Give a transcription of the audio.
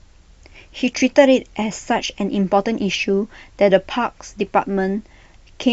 he treated IT as such an important issue that the parks department came